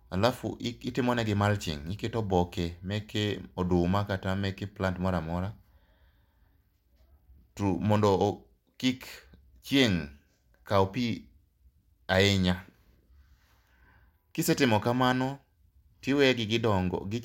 alafu itimo ne gi mulching i keto oboke meke oduma kata meke plant moro a mora mondo kik chieng kaw pii ahinya kisetimo kamano to iwegi gi